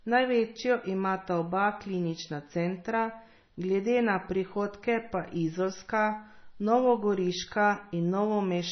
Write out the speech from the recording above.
Največjo imata oba klinična centra, glede na prihodke pa izolska, novogoriška in novomeška